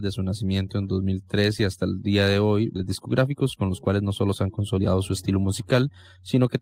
desde su nacimiento en 2003 y hasta el día de hoy, discográficos con los cuales no solo se han consolidado su estilo musical, sino que